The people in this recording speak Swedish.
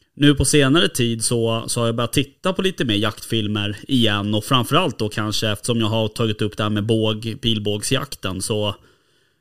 nu på senare tid så, så har jag börjat titta på lite mer jaktfilmer igen. Och framförallt då kanske eftersom jag har tagit upp det här med båg, pilbågsjakten. Så